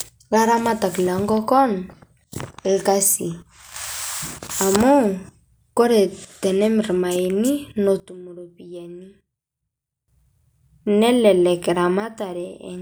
laramatak lenkokon lkaziii amu kore tenemir mayeeni notum ropiyani nelelek ramataree